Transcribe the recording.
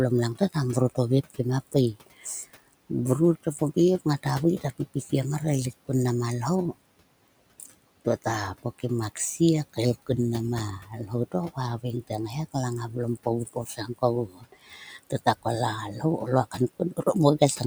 vlom langto ta mrot o vep kim a pui. Mrot o vep ngata vui. Ta pipigem mar kaelik kuo ma lhou. To ta pokim a ksie kael kun ma lhou to kua haveng te, "ngai he klang a vlom tkogu ho tkorsang kogu ho." To ta kol a lhou ka grung kankuon orom o ges